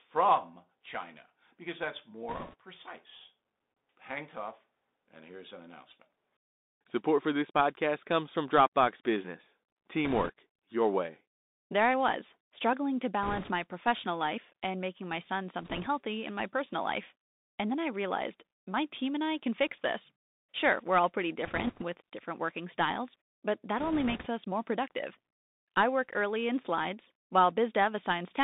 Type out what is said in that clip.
from China because that's more precise. Hang tough, and here's an announcement. Support for this podcast comes from Dropbox Business. Teamwork, your way. There I was, struggling to balance my professional life and making my son something healthy in my personal life. And then I realized my team and I can fix this. Sure, we're all pretty different with different working styles, but that only makes us more productive. I work early in slides, while BizDev assigns